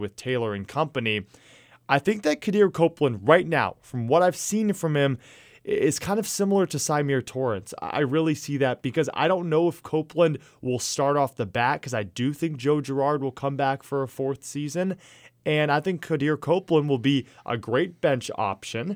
with Taylor and company. I think that Quadir Copeland, right now, from what I've seen from him, is kind of similar to Symir Torrence. I really see that because I don't know if Copeland will start off the bat because I do think Joe Girard will come back for a fourth season. And I think Quadir Copeland will be a great bench option